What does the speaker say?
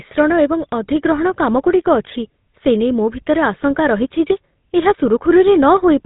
ମିଶ୍ରଣ ଏବଂ ଅଧିଗ୍ରହଣ କାମଗୁଡ଼ିକ ଅଛି, ସେ ନେଇ ମୋ ଭିତରେ ଆଶଙ୍କା ରହିଛି ଯେ ଏହା ସୁରୁଖୁରୁରେ ନ